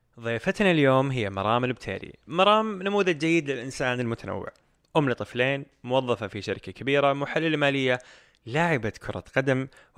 ضيفتنا اليوم هي مرام البتيري مرام نموذج جيد للإنسان المتنوع أم لطفلين موظفة في شركة كبيرة محللة مالية لاعبة كرة قدم